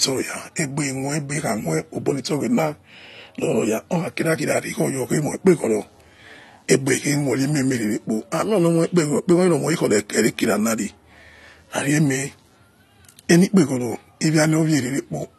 oya egbe moi gbe ekha moi ogbor nit so oghena iroroya okha kira rari oya okhe moi ikpegoro egbe khemoir ememe rerekpo amoi onor moi ikpegoror ni ror mor ikhoreke reki ra nari rarieme eni ikpegoro ivia nor via ererwkpo